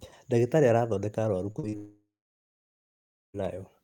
Ndagĩtarĩ arathondeka arwaru kuringana nayo